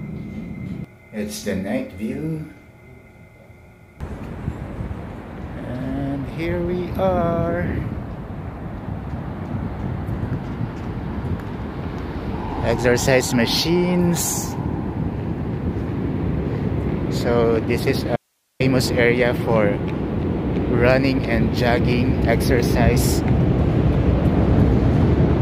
It's the night view. And here we are. Exercise machines. So this is a famous area for running and jogging exercise.